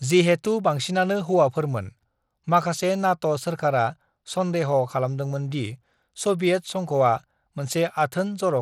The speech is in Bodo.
"जिहेतु बांसिनानो हौवाफोरमोन, माखासे नाट' सोरखारआ संदेह' खालामदोंमोन दि स'भियेट संघआ मोनसे आथोन-जर'खा